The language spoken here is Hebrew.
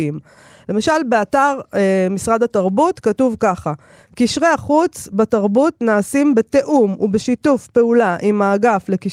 למשל, באתר אה, משרד התרבות כתוב ככה: קשרי החוץ בתרבות נעשים בתיאום ובשיתוף פעולה עם האגף